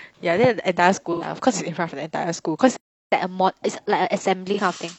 ya then the entire school laugh cause it's in front of the entire school cause like a mod is like a assembly kind of thing